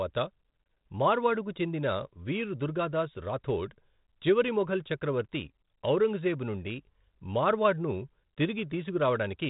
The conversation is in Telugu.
తరువాత, మార్వాడుకు చెందిన వీర్ దుర్గాదాస్ రాథోడ్ చివరి మొఘల్ చక్రవర్తి ఔరంగజేబు నుండి మార్వాడ్ను తిరిగి తీసుకురావడానికి